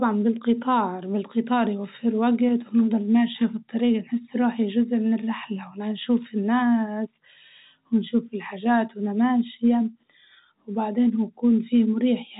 طبعاً بالقطار، بالقطار يوفر وقت ونضل ماشية في الطريق نحس روحي جزء من الرحلة ونشوف الناس ونشوف الحاجات وأنا ماشية، وبعدين هو يكون فيه مريح